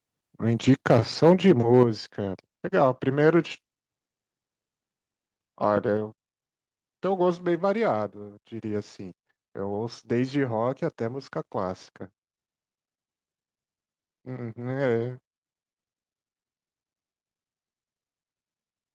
Uma Indicação de música. Legal, primeiro de... Olha, eu tenho um gosto bem variado, eu diria assim. Eu ouço desde rock até música clássica. Uhum, é.